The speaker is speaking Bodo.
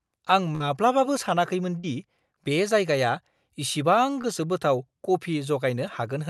आं माब्लाबाबो सानाखैमोनदि बे जायगाया इसिबां गोसोबोथाव कफि जगायनो हागोन